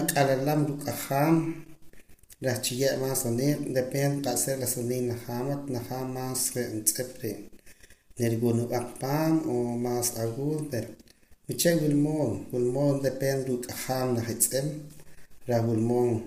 naq'alalaam ruu' q'ajaam reh chiye' más sonido depende qa'sa re' la sonido najaam hat najaam más re' juntz'ip re' niriwunob'aaq paam o más agudo oontera uche' wul mood wul mood depende ruu' q'ajaam najitz'iim reh wul mood